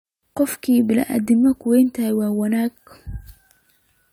Qofki biniadamu kuwenthy wa wanag.